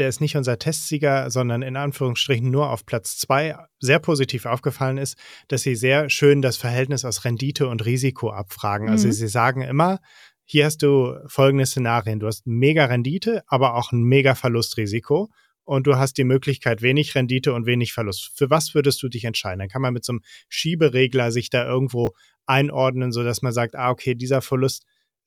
der ist nicht unser Testsieger, sondern in Anführungsstrichen nur auf Platz zwei sehr positiv aufgefallen ist, dass sie sehr schön das Verhältnis aus Rendite und Risiko abfragen. Also mhm. Also sie sagen immer, hier hast du folgende Szenarien. Du hast mega Rendite, aber auch ein mega Verlustrisiko. Und du hast die Möglichkeit, wenig Rendite und wenig Verlust. Für was würdest du dich entscheiden? Dann kann man mit so einem Schieberegler sich da irgendwo einordnen, sodass man sagt, ah, okay, dieser Verlust